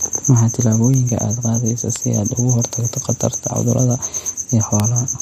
Maxaa tillaabooyinka aad qaadaysaa si aad uga hortagto khatarta cudurrada ee xoolaha?